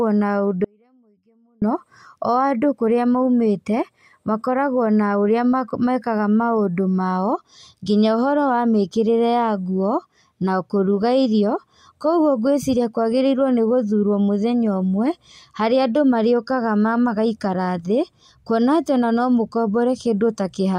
na ũndũire mũno, o andũ kũrĩa maumĩte, makoragwo na ũrĩa ma mekaga maũndũ mao, nginya ũhoro wa mĩkĩrĩre ya nguo, na kũruga irio, koguo ngwĩciria kwagĩrĩirwo nĩgũthurwo mũthenya ũmwe, harĩa andũ marĩũkaga magaikara thĩ, kuona atĩ ona no mũkombore kĩndũ ta